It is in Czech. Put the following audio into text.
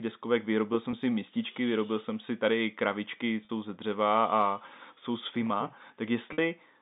deskovek. Vyrobil jsem si mističky, vyrobil jsem si tady kravičky, jsou ze dřeva a jsou s Fima. Tak jestli